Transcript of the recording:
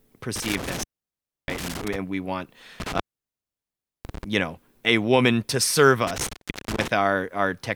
perceived and we want, you know, a woman to serve our our techno